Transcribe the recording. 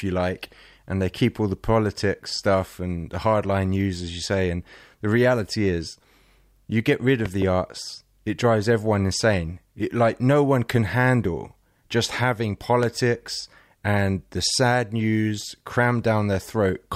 you like. And they keep all the politics stuff and the hardline news, as you say. And the reality is, you get rid of the arts, it drives everyone insane. It, like no one can handle just having politics and the sad news crammed down their throat